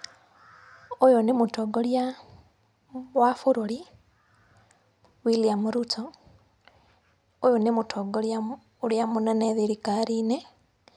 Ũyũ nĩ mũtongoria wa bũrũri William Ruto. Ũyũ nĩ mũtongoria ũrĩa mũnene thirikari-inĩ,